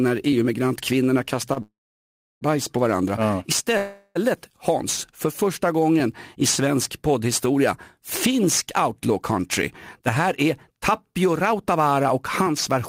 när EU-migrantkvinnorna kastar bajs på varandra. Mm. Istället, Hans, för första gången i svensk poddhistoria, finsk outlaw country. Det här är Tapio Rautavaara och hans